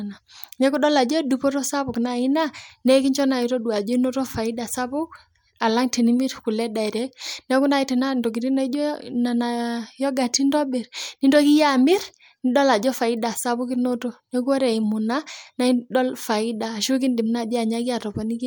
nena, neeku idol ajo dupoto sapuk naaii ina naa ekisho naaii toduaa ajo inoto faida sapuk alang timirr Kule direct, neeku tenaa tokitin naijo nena yoghurt intobirr nitaku yie amirr nidol ajo faida sapuk inoto, neeku kore eimu ina neeku faida ashu ikidim naaji atoponiki